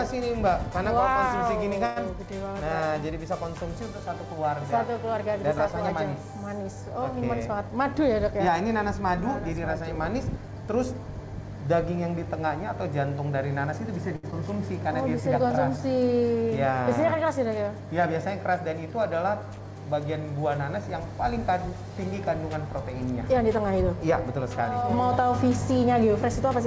ini, Mbak. Karena wow. kalau konsumsi gini kan. Gede banget. Nah, jadi bisa konsumsi untuk satu keluarga. Satu keluarga dan bisa rasanya aja. manis. Manis. Oh, okay. ini manis banget. Madu ya, Dok ya? Ya, ini nanas madu, nanas jadi madu. rasanya manis. Terus daging yang di tengahnya atau jantung dari nanas itu bisa dikonsumsi karena oh, dia bisa tidak dikonsumsi. keras. Ya. Biasanya kan keras ya, ya? Ya, biasanya keras dan itu adalah bagian buah nanas yang paling kan, tinggi kandungan proteinnya. Yang di tengah itu? Iya, betul sekali. Uh, mau tahu visinya Geofresh itu apa sih